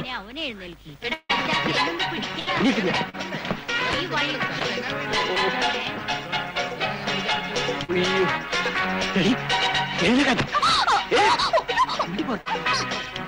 അവനെ